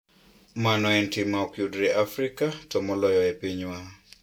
Mano en tim ma ok yudre e Afrika, to moloyo e pinywa".